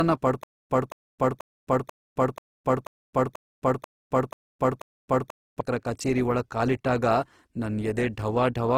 ಪಡ್ಕೊಳಕ್ಕೆ ನಿರ್ದೇಶಕ್ರ ಕಚೇರಿ ಒಳಗ್ ಕಾಲಿಟ್ಟಾಗ ನನ್ ಎದೆ ಢವಢವ